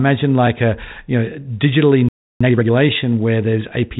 imagine like a you know, digitally native regulation where there's